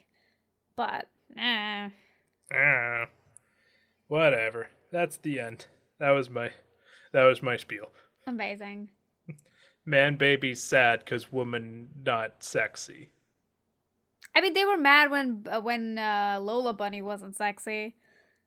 But nah. Ah, whatever. That's the end. That was my that was my spiel. Amazing man baby sad because woman not sexy. I mean, they were mad when uh, when uh, Lola Bunny wasn't sexy.